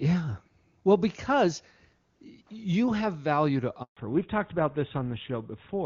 yeah. Well, because you have value to offer. We've talked about this on the show before,